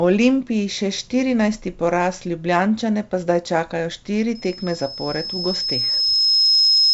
Olimpiji še štirinajsti poraz, Ljubljančane pa zdaj čakajo štiri tekme zapored v gosteh.